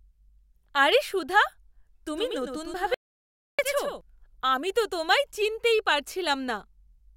আরে সুধা, তুমি নতুনভাবে কেটেছো! আমি তো তোমায় চিনতেই পারছিলাম না!